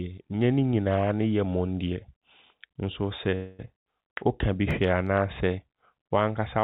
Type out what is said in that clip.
Nyɛ ne nyinaa ne yɛ mmom deɛ nso sɛ woka bi hwɛ a anaasɛ woaankasa